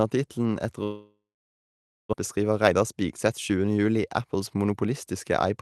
Under tittelen "Et beskriver Reidar Spigseth 7. juli Apples monopolistiske